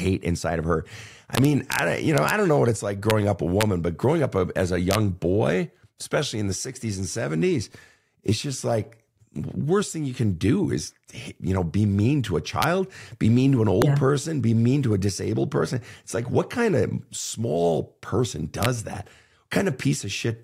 hate inside of her. I mean, I don't, you know, I don't know what it's like growing up a woman, but growing up a, as a young boy, especially in the '60s and '70s, it's just like worst thing you can do is you know, be mean to a child, be mean to an old yeah. person, be mean to a disabled person. It's like, what kind of small person does that? What kind of piece of shit